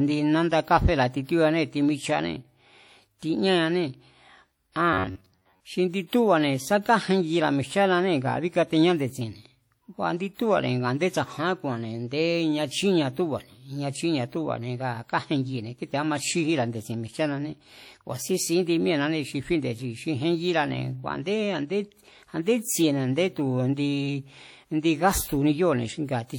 indi nanda káféra̱ titíóanée̱, timichianée̱ tiñáanée̱. Aa̱n xi indi túba̱ne̱, sá kájengira̱ mi̱e̱jchánanée̱ ngaa̱ bíkateñá nde̱tsínne̱, ngua̱ indi túba̱ne̱ a̱ndé tsa̱jaán ku̱a̱nne̱ a̱ndé ña chíniea túba̱ne̱, ña chíniea tu̱ba̱ne̱ ngaa̱ kájengine̱ kíte̱ kámachjíjínra̱ nde̱tsín mi̱e̱jchanané. Ku̱a̱sín sín índi míée̱nane xí fí nde-tsí, xi jengira̱ne̱ ngu a̱ndé, a̱nde tsi̱e̱ne̱, a̱ndé tu̱ indi gástu̱ni kíóo̱ne̱ ngaa̱